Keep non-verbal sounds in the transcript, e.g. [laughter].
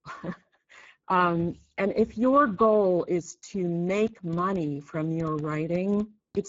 [laughs] um, and if your goal is to make money from your writing it's